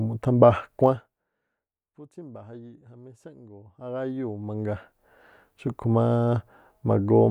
mu̱ꞌthá mbáá akhuáán phú tsímba̱a̱ jayii̱ꞌ jamí tséꞌngo̱o̱ ágáyúu̱ mangaa. Xúꞌkhu̱ má ma̱goo